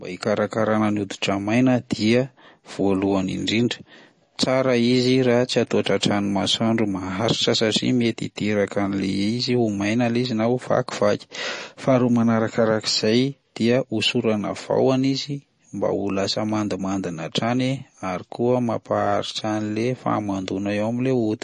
hikarakarana ny hoditra maina dia: voalohany indrindra, tsara izy raha tsy atao tratran'ny masoandro maharitra satria mety hiteraka an'le izy ho maina le izy na ho vakivaky; faharoa manarakarak'izay dia hosorana vahona izy mba ho lasa mandimandina hatrany ary koa mampaharitra an'le fahamandoana eo amin'le hoditra.